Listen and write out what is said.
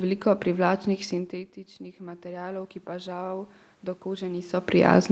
veliko privlačnih sintetičnih materialov, ki pa žal do kože niso prijazni.